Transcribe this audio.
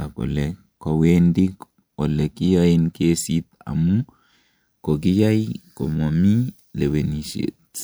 kole kowendi ole kiyoen kesit amun kogiyay Komomii lewenisiet.